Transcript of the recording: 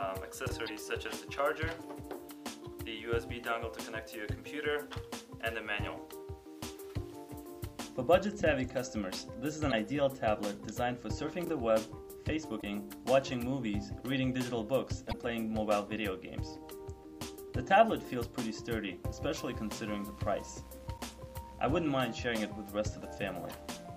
um, accessories such as the charger, the USB dongle to connect to your computer, and the manual. For budget-savvy customers, this is an ideal tablet designed for surfing the web, Facebooking, watching movies, reading digital books, and playing mobile video games. The tablet feels pretty sturdy, especially considering the price. I wouldn't mind sharing it with the rest of the family.